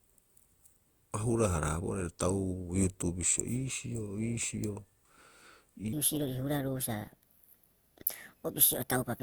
a hura- haraaboroo aira taubuu youth bisio, iisio iisio, ii husirori huraruu sa o bisio o taupa